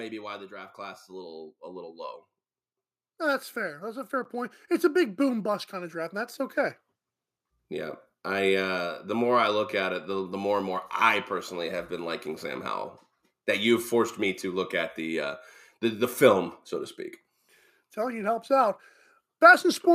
may be why the draft class is a little a little low. No, that's fair. That's a fair point. It's a big boom bust kind of draft, and that's okay. Yeah. I uh, the more I look at it, the the more and more I personally have been liking Sam Howell. That you've forced me to look at the uh, the, the film, so to speak. telling you, it helps out. Best in sports